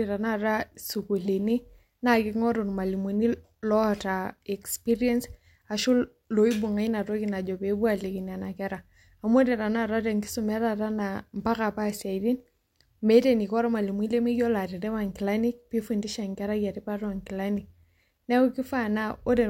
tanakata sukuulini, na king'oru irmalimuni loota experience, ashu loibung'a inatoki najo pepuo aliki nena kera. Amu ore tanakata tenkisuma etaata naa mpaka paa isiaitin, meeta eniko ormalimui lemeyiolo atiripa nkilani, pi fundisha nkerai eripata onkilani. Neeku kifaa naa ore